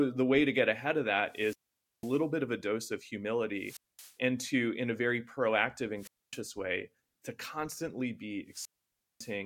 the way to get ahead of that bit of a dose of humility and to, in a very proactive and conscious way, to constantly be